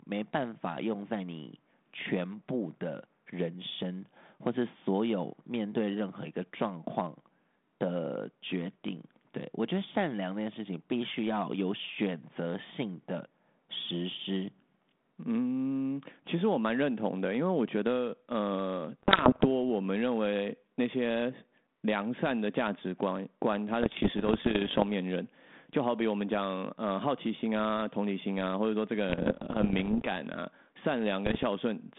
没办法用在你全部的人生，或是所有面对任何一个状况的决定。对我觉得善良这件事情必须要有选择性的实施。嗯，其实我蛮认同的，因为我觉得呃，大多我们认为那些。良善的价值观观，它的其实都是双面人。就好比我们讲，呃，好奇心啊，同理心啊，或者说这个很敏感啊，善良跟孝顺这